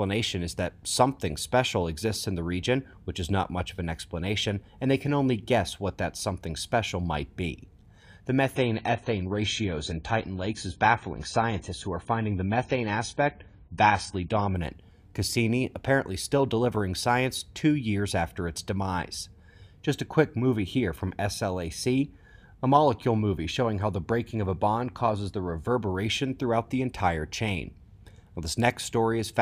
explanation is that something special exists in the region, which is not much of an explanation, and they can only guess what that something special might be. The methane ethane ratios in Titan Lakes is baffling scientists who are finding the methane aspect vastly dominant. Cassini apparently still delivering science two years after its demise. Just a quick movie here from SLAC, a molecule movie showing how the breaking of a bond causes the reverberation throughout the entire chain. Well, this next story is